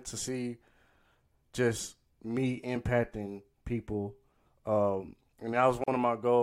to see just me impacting people. Um, and that was one of my goals